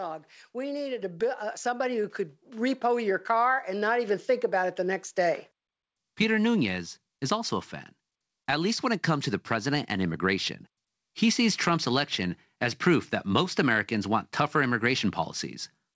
dog. We needed a, uh, somebody who could repo your car and not even think about it the next day. Peter Nunez is also a fan, at least when it comes to the president and immigration. He sees Trump's election as proof that most Americans want tougher immigration policies,